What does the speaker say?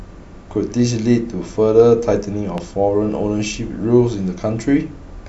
could this lead to further tightening of foreign ownership rules in the country